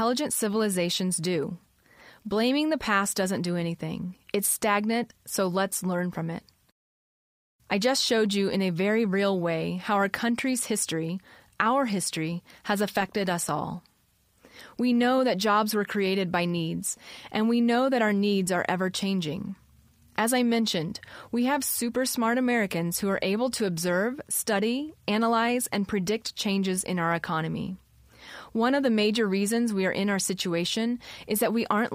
intelligent civilizations do. Blaming the past doesn't do anything. It's stagnant, so let's learn from it. I just showed you in a very real way how our country's history, our history, has affected us all. We know that jobs were created by needs, and we know that our needs are ever changing. As I mentioned, we have super smart Americans who are able to observe, study, analyze, and predict changes in our economy. One of the major reasons we are in our situation is that we aren't